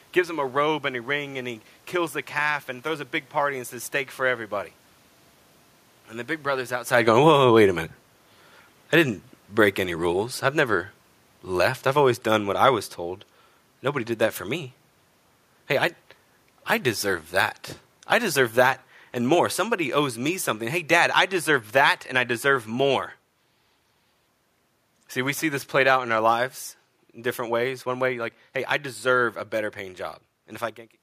gives him a robe and a ring, and he kills the calf and throws a big party and says, Steak for everybody. And the big brother's outside going, Whoa, whoa wait a minute. I didn't break any rules. I've never left, I've always done what I was told. Nobody did that for me. Hey, I, I deserve that. I deserve that and more. Somebody owes me something. Hey, Dad, I deserve that and I deserve more. See, we see this played out in our lives in different ways. One way, like, hey, I deserve a better paying job. And if I can't